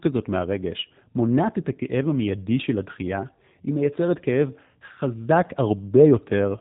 כזאת מהרגש מונעת את הכאב המיידי של הדחייה, היא מייצרת כאב חזק הרבה יותר